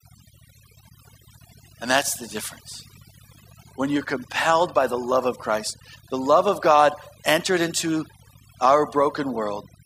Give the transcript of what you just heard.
And that's the difference. When you're compelled by the love of Christ, the love of God entered into our broken world